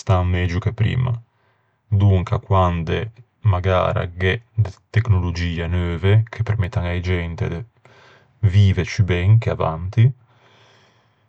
stan megio che primma. Donca quande magara gh'é de tecnologie neuve, che permettan a-e gente de vive ciù ben che avanti.